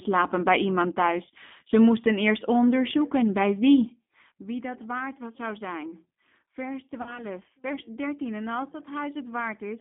slapen bij iemand thuis. Ze moesten eerst onderzoeken bij wie. Wie dat waard zou zijn. Vers 12, vers 13. En als dat huis het waard is,